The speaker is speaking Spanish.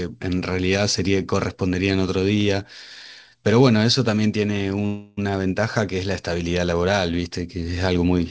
en realidad sería, corresponderían otro día. Pero bueno, eso también tiene una ventaja que es la estabilidad laboral, ¿viste? Que es algo muy,